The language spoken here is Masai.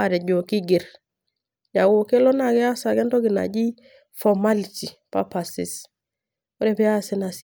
atejo kiiger. Neeku kelo naa kees ake entoki naji formality purposes. Ore peas inasiai